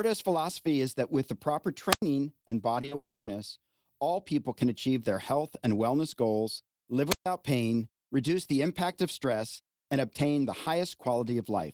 philosophy is that with the proper training and body awareness, all people can achieve their health and wellness goals, live without pain, reduce the impact of stress, and obtain the highest quality of life.